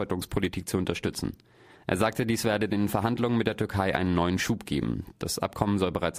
Abschottungspolitik zu unterstützen. Er sagte, dies werde den Verhandlungen mit der Türkei einen neuen Schub geben. Das Abkommen soll bereits